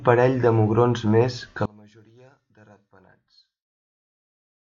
parell de mugrons més que la majoria de ratpenats.